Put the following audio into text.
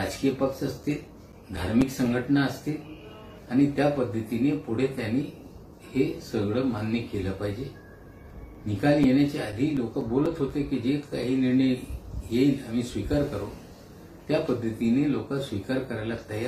राजकीय पक्ष असतील धार्मिक संघटना असतील आणि त्या पद्धतीने पुढे त्यांनी हे सगळं मान्य केलं पाहिजे निकाल येण्याच्या आधी लोक बोलत होते की जे काही निर्णय येईल आम्ही स्वीकार करू त्या पद्धतीने लोक स्वीकार करायला तयार